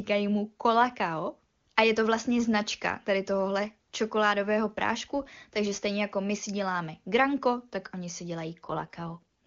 říkají mu kolakao. A je to vlastně značka tady tohohle čokoládového prášku, takže stejně jako my si děláme granko, tak oni si dělají kolakao.